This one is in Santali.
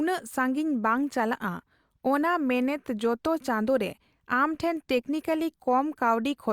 ᱱᱩᱱᱟᱹᱜ ᱥᱟᱺᱜᱤᱧ ᱵᱟᱝ ᱪᱟᱞᱟᱜᱼᱟ, ᱚᱱᱟ ᱢᱮᱱᱮᱛ ᱡᱚᱛᱚ ᱪᱟᱸᱫᱳᱨᱮ ᱟᱢ ᱴᱷᱮᱱ ᱴᱮᱠᱱᱤᱠᱮᱞᱤ ᱠᱚᱢ ᱠᱟᱹᱣᱰᱤ